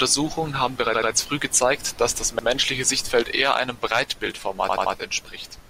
Untersuchungen haben bereits früh gezeigt, dass das menschliche Sichtfeld eher einem Breitbild-Format entspricht.